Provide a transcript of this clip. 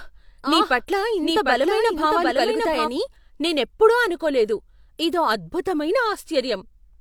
ఆహ్! నీ పట్ల ఇంత బలమైన భావాలు కలుగుతాయని నేనెప్పుడూ అనుకోలేదు. ఇదో అద్భుతమైన ఆశ్చర్యం.